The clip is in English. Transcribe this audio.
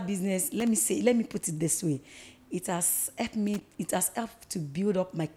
business, let me say, let me put it this way. It has helped me, it has helped to build up my